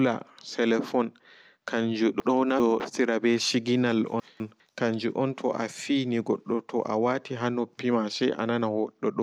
celephone kanjudo do naftira ɓe siginal on toa fini goddo toa wati ha noppima se ana goddo do